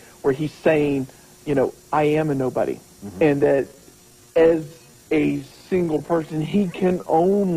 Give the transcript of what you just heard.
where he's saying, you know, I am a nobody. Mm -hmm. And that as a single person, he can only